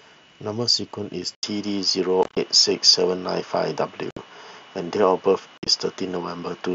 Number Sequence is T D zero eight six seven nine five W and date of birth is thirty November two